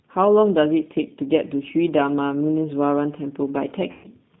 how long does it take to get to Sri Darma Muneeswaran Temple by taxi